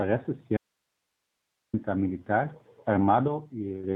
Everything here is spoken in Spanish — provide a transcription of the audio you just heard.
aparece siempre vestimenta militar, armado y